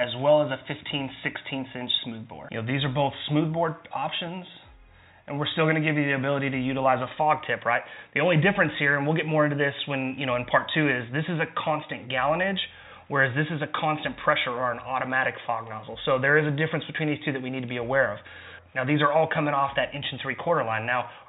as well as a 15 16 inch smoothbore. You know, these are both smoothbore options and we're still gonna give you the ability to utilize a fog tip, right? The only difference here, and we'll get more into this when, you know, in part two is this is a constant gallonage whereas this is a constant pressure or an automatic fog nozzle. So there is a difference between these two that we need to be aware of. Now these are all coming off that inch and three quarter line. Now